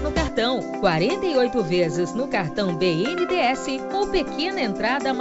no cartão, 48 vezes no cartão BNDS ou pequena entrada